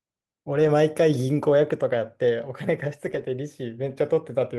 俺毎回銀行役とかやってお金貸し付けて利子めっちゃ取ってたとい